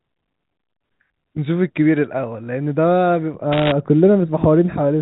نشوف الكبير الأول لأن ده بيبقى كلنا متمحورين حواليه